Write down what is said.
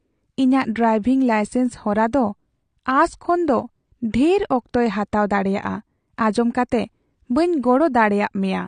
ᱤᱧᱟᱹᱜ driving licence ᱦᱚᱨᱟ ᱫᱚ ᱟᱸᱥ ᱠᱷᱚᱱᱫᱚ ᱰᱷᱮᱨ ᱚᱠᱛᱚᱭ ᱦᱟᱛᱟᱣ ᱫᱟᱲᱮᱭᱟᱜᱼᱟ ᱟᱸᱡᱚᱢ ᱠᱟᱛᱮ ᱵᱟᱹᱧ ᱜᱚᱲᱚ ᱫᱟᱲᱮᱭᱟᱜ ᱢᱮᱭᱟ